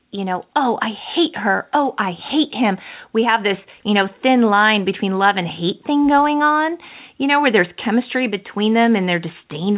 you know, oh, I hate her. Oh, I hate him. We have this, you know, thin line between love and hate thing going on, you know, where there's chemistry between them and their disdain